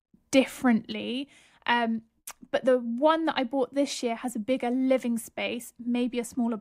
differently. Um, but the one that I bought this year has a bigger living space, maybe a smaller